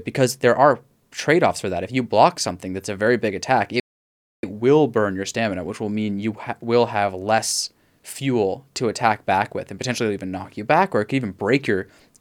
because there are trade-offs for that. If you block something that's a very big attack, it will burn your stamina, which will mean you ha- will have less fuel to attack back with and potentially even knock you back or it could even break your